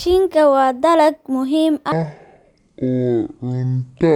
Raashinka waa dalag muhiim ah oo cunto